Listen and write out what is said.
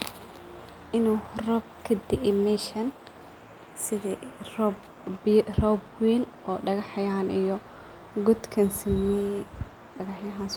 Inu roob kadee meesha sida roob ween oo dagaxyan iyo godkas sameye oo dagaxyada